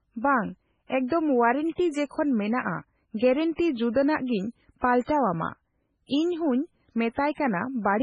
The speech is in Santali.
ᱵᱟᱝ ᱮᱠᱫᱚᱢ ᱳᱣᱟᱨᱮᱱᱴᱤ ᱡᱮᱠᱷᱚᱱ ᱢᱮᱱᱟᱜᱼᱟ ᱜᱮᱨᱮᱱᱴᱤ ᱡᱩᱫᱟᱹᱱᱟᱜ ᱜᱤᱧ ᱯᱟᱞᱴᱟᱣ ᱟᱢᱟ ᱤᱧᱦᱚᱧ ᱢᱮᱛᱟᱭ ᱠᱟᱱᱟ ᱵᱟᱹᱲᱤᱡ